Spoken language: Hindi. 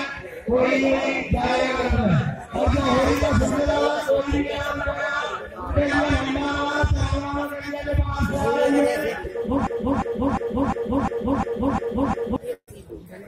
कोई जाएगा और जो होली का झमेला होली के नाम रखा मेरा लंबा चलना मेरे के पास आएंगे वो